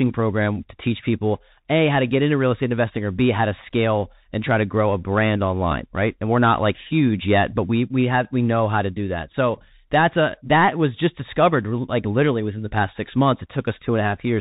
program to teach people a how to get into real estate investing or b how to scale and try to grow a brand online, right? And we're not like huge yet, but we we have we know how to do that. So that's a that was just discovered like literally within the past six months. It took us two and a half years